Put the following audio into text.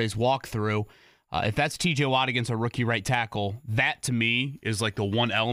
walkthrough. Uh, if that's TJ Watt against a rookie right tackle, that to me is like the one element